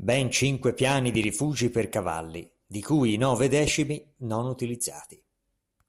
Ben cinque piani di rifugi per cavalli, di cui i nove decimi non utilizzati.